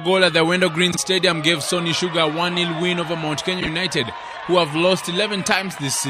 goal at the Wendo Green Stadium gave Sony Sugar a 1-0 win over Mount Kenya United, who have lost 11 times this